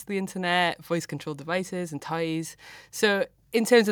to the internet, voice controlled devices, and toys. So, in terms of that